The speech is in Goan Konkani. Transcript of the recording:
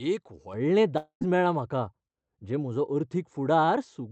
एक व्हडलें मेळ्ळां म्हाका जें म्हजो अर्थीक फुडार सुगूर